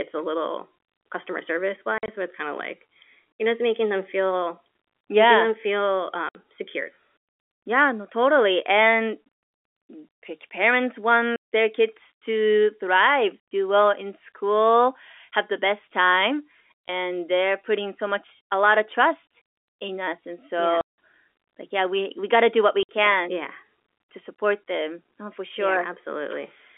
it's a little customer service wise, but it's kind of like, you know, it's making them feel, yeah, them feel um, secured. Yeah, no, totally. And parents want their kids to thrive, do well in school, have the best time, and they're putting so much, a lot of trust in us, and so. Like yeah, we we got to do what we can. Yeah. To support them. Oh, for sure. Yeah, absolutely